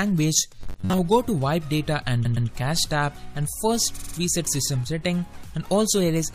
language, now go to wipe data and cache tab and first reset system setting and also erase